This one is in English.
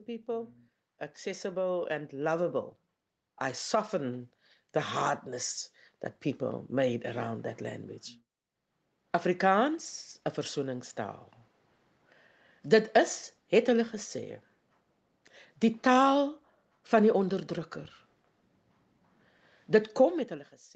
people, mm. accessible and lovable. I soften the hardness that people made around that language. Afrikaans, 'n versoeningstaal. Dit is, het hulle gesê, die taal van die onderdrukker. that